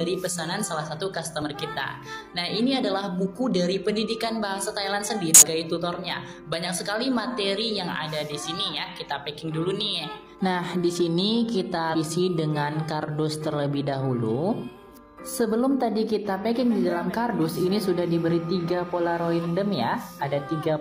dari pesanan salah satu customer kita. Nah ini adalah buku dari pendidikan bahasa Thailand sendiri sebagai tutornya. Banyak sekali materi yang ada di sini ya, kita packing dulu nih. Nah di sini kita lapisi dengan kardus terlebih dahulu. Sebelum tadi kita packing di dalam kardus, ini sudah diberi tiga polaroid random ya. Ada tiga